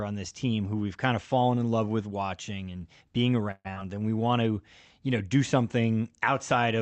on this team who we've kind of fallen in love with watching and being around and we want to you know do something outside